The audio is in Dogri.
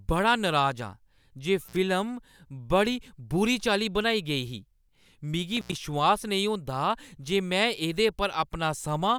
बड़ा नराज आं जे फिल्म बड़ी बुरी चाल्ली बनाई गेई ही। मिगी विश्वास नेईं होंदा जे में एह्दे पर अपना समां